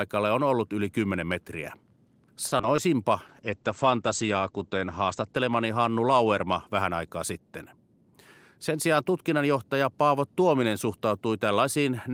on ollut yli 10 metriä. Sanoisinpa, että fantasiaa, kuten haastattelemani Hannu Lauerma vähän aikaa sitten. Sen sijaan tutkinnanjohtaja Paavo Tuominen suhtautui tällaisiin